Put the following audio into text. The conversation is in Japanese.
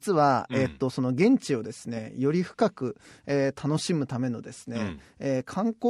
は、うん、えっ、ー、と、その現地をですね、より深く、えー、楽しむためのですね、うん、えー、観光